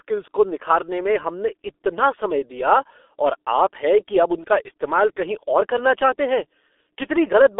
Skills को निखारने में हमने इतना समय दिया, और आप हैं कि अब उनका इस्तेमाल कहीं और करना चाहते हैं। कितनी गलत